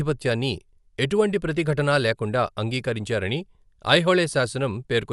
ఆధిపత్యాన్ని ఎటువంటి ప్రతిఘటన లేకుండా అంగీకరించారని ఐహోళే శాసనం పేర్కొంది.